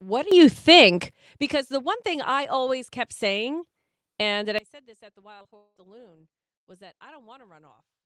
what do you think? Because the one thing I always kept saying, and that I said this at the Wild Horse Saloon, was that I don't want to run off.